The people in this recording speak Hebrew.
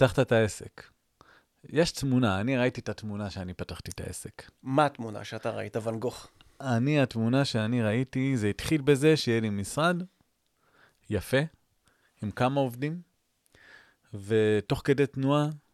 פתחת את העסק, יש תמונה, אני ראיתי את התמונה שאני פתחתי את העסק. מה התמונה שאתה ראית, ואן גוך? אני, התמונה שאני ראיתי, זה התחיל בזה שיהיה לי משרד יפה, עם כמה עובדים, ותוך כדי תנועה